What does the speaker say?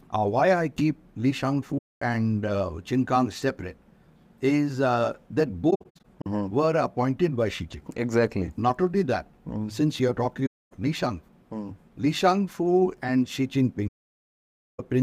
uh, why I keep Li Shangfu and uh, Gang separate is uh, that both mm-hmm. were appointed by Xi Jinping. Exactly. Not only that, mm since you're talking Li Shang, mm mm-hmm. Li Shangfu and Xi Jinping, a